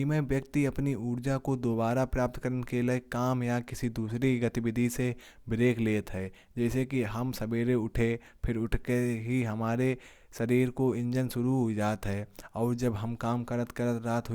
इसमें व्यक्ति अपनी ऊर्जा को दोबारा प्राप्त करने के लिए। काम या किसी दूसरी गतिविधि से ब्रेक लेता है। जैसे कि हम सुबह उठे फिर उठने के बाद हमारे शरीर का इंजन शुरू होता है। और जब हम काम करते करते रात हो